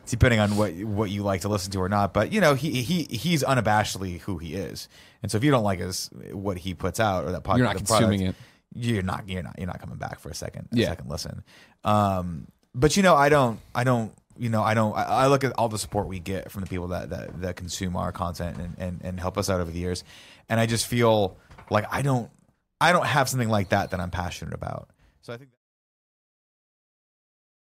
depending on what what you like to listen to or not. But you know, he he he's unabashedly who he is, and so if you don't like his what he puts out or that podcast, you're not consuming product, it. You're not you're not you're not coming back for a second yeah. a second listen. Um, but you know, I don't I don't you know I don't I, I, look at all the support we get from the people that that, that consume our content and, and and help us out over the years, and I just feel like I don't I don't have something like that that I'm passionate about. So I think that's my failure as both a creator and as